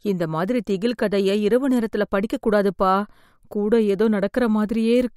இந்த மாதிரி திகில் கதைய இரவு நேரத்துல படிக்க கூடாதுப்பா, கூட ஏதோ நடக்குற மாதிரியே இருக்கு?